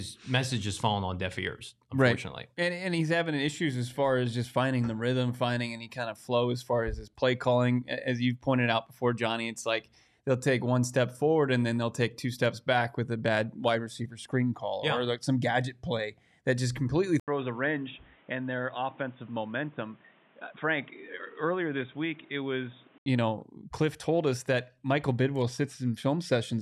his message is falling on deaf ears, unfortunately. Right. And and he's having issues as far as just finding the rhythm, finding any kind of flow as far as his play calling. As you've pointed out before, Johnny, it's like they'll take one step forward and then they'll take two steps back with a bad wide receiver screen call yeah. or like some gadget play that just completely throws a wrench in their offensive momentum. Uh, Frank, earlier this week, it was, you know, Cliff told us that Michael Bidwill sits in film sessions